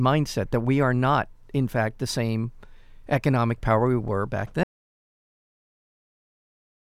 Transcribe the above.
mindset that we are not, in fact, the same economic power we were back then.